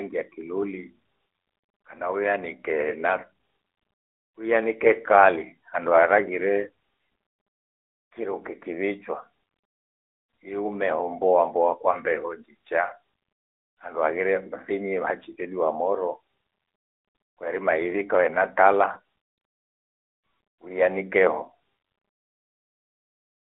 kiluli ena huya nike nak- huya nike kali handu haraghire kiruki kirichwa. Ihume homboa mboa kwa mbeo njicha. Andu anghire mthinyi vaachifinduwa moro kwairima iivika hoe na tala, uanike hoo.